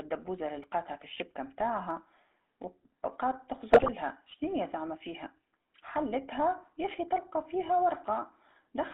الدبوزه اللي لقاتها في الشبكه متاعها، وبقات تخزلها، شنيا زعما فيها، حلتها، يخي تلقى فيها ورقه.